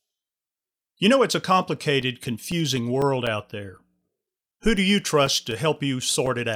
You know, it's a complicated, confusing world out there. Who do you trust to help you sort it